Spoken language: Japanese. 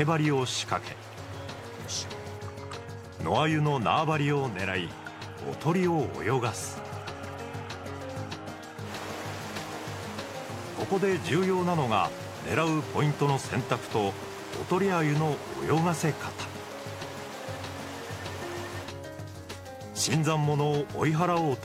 針を仕掛け野鮎の縄張りを狙いおとりを泳がすここで重要なのが狙うポイントの選択とおとり鮎の泳がせ方新参者を追い払おう